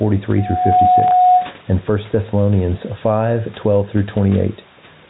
43 through 56, and 1 Thessalonians 5, 12 through 28.